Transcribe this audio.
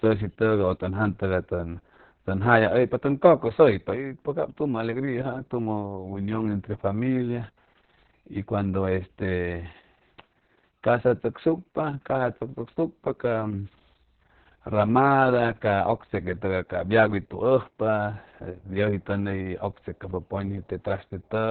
tzʉshi tʉgay ʉ tʉn jan tʉgay tʉn tʉn jalla hʉypa tʉn cʉcʉsʉypa y pues cap tumʉ alegria tumʉ reunion entre familia y cuando este casatzʉcsucpa asatzʉcsucpa ca ramada ca ʉctzequetʉgay cap yagwituʉjpa yʉji tʉn ney ʉkchecpa pʉñʉji te traste